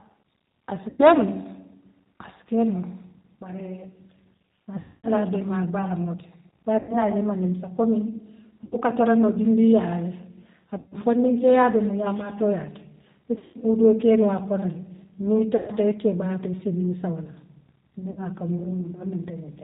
assi kee noo la assi kee noo la baree mansaa la deemaal baa lemu moo ti bare yaa je m'maŋ sah komii ka tara nool dindiŋ yaa le foo niŋ keeyaa dunŋee a maa too yaa ti issi kuu doo kee noo akonole nii itaata ye kebaa ate se dimi sa woola niŋ ŋaa ka muru nuŋ dool nenete ňiŋ